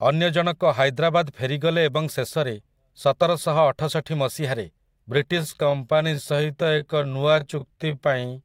ଅନ୍ୟଜଣକ ହାଇଦ୍ରାବାଦ ଫେରିଗଲେ ଏବଂ ଶେଷରେ, ସତରଶଅଠଷଠି ମସିହାରେ ବ୍ରିଟିଶ୍ କମ୍ପାନୀ ସହିତ ଏକ ନୂଆ ଚୁକ୍ତି ପାଇଁ